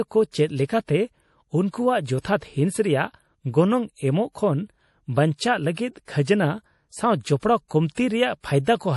ᱠᱚ ᱪᱮᱫ ᱞᱮᱠᱟᱛᱮ ᱩᱱᱠᱩᱭᱟᱜ ᱡᱚᱛᱷᱟᱛ ᱦᱤᱸᱥ ᱨᱮᱭᱟᱜ ᱜᱚᱱᱚᱝ ᱮᱢᱚᱜ ᱠᱷᱚᱱ ᱵᱟᱧᱪᱟᱜ ᱞᱟᱹᱜᱤᱫ ᱠᱷᱟᱡᱱᱟ ᱥᱟᱣ ᱡᱚᱯᱲᱟᱣ ᱠᱚᱢᱛᱤ ᱨᱮᱭᱟᱜ ᱯᱷᱟᱭᱫᱟ ᱠᱚ